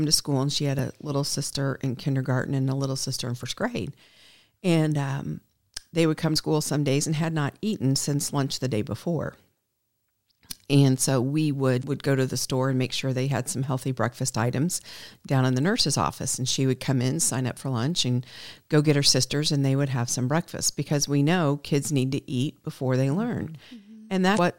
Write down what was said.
to school and she had a little sister in kindergarten and a little sister in first grade. And um, they would come school some days and had not eaten since lunch the day before. And so we would, would go to the store and make sure they had some healthy breakfast items down in the nurse's office. And she would come in, sign up for lunch, and go get her sisters, and they would have some breakfast because we know kids need to eat before they learn. Mm-hmm. And that's what